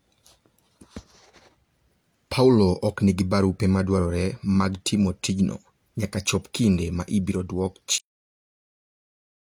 Paulo ok nigi barupe madwarore mag timo tijno nyaka chop kinde ma ibiro dwok